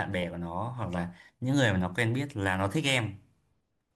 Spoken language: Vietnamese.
bạn bè của nó hoặc là những người mà nó quen biết là nó thích em